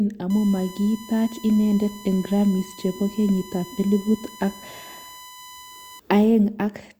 amu magitaach inendet eng Grammys chebo kenyit ab elibu aeng ak